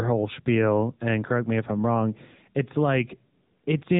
whole spiel, and correct me if I'm wrong. It's like it's in